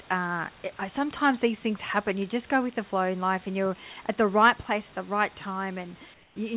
uh, it, sometimes these things happen. You just go with the flow in life and you're at the right place at the right time and you,